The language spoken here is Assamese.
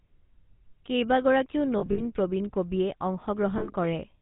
কেইবাগৰাকীও নবীন প্ৰবীণ কবিয়ে অংশগ্ৰহণ কৰে